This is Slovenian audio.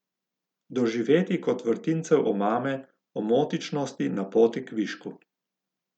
Doživetij kot vrtincev omame, omotičnosti na poti k višku.